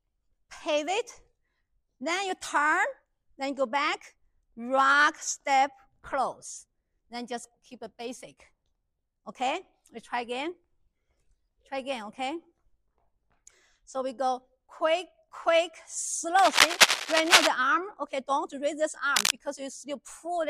pivot. Then you turn. Then you go back, rock, step, close. Then just keep it basic. Okay? We try again. Try again, okay? So we go quick, quick, slow. See, right now the arm, okay, don't raise this arm because you still pull the